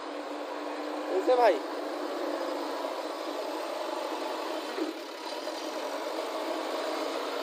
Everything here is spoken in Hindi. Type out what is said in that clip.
भाई